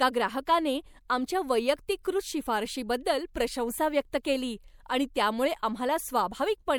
ग्राहकाने आमच्या वैयक्तिकृत शिफारशीबद्दल प्रशंसा व्यक्त केली आणि त्यामुळे आम्हाला स्वाभाविकपणे